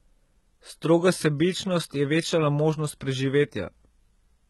Stroga sebičnost je večala možnost preživetja.